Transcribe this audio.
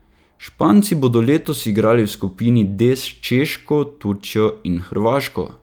Španci bodo letos igrali v skupini D s Češko, Turčijo in Hrvaško.